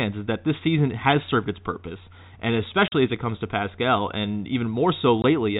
is that this season has served its purpose, and especially as it comes to Pascal, and even more so lately